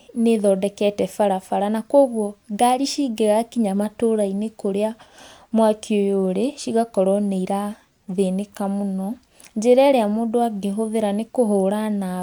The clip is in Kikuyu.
nĩ ĩthondekete barabara, na koguo ngari cingĩgakinya matũra-inĩ kũrĩa mwaki ũyũ ũrĩ, cigakorwo nĩ irathĩnĩka mũno. Njĩra ĩrĩa mũndũ angĩhũthĩra nĩ kũhũra